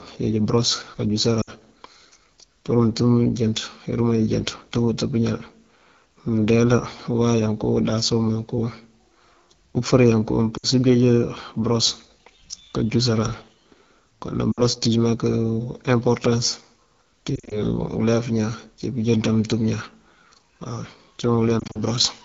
kënjeej bëros kanjúsëran pur intumu jënţ, irúmaj jënţ tú iwët pëñal. Mëndeela uwayanku ndasomanku ofëriyanku mëmpurësir pënjeej bëros kanjúsëna. Kon bëros ţínj bank emporëntans ţí ulef iñaan, ţí pënjënţ muntum iñaan waw. Cíwun uleemp bëros.